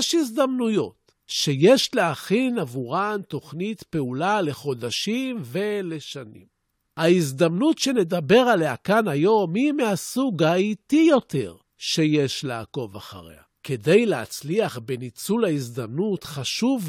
הזדמנויות שיש להכין עבורן תוכנית פעולה לחודשים ולשנים. ההזדמנות שנדבר עליה כאן היום היא מהסוג האיטי יותר שיש לעקוב אחריה. כדי להצליח בניצול ההזדמנות, חשוב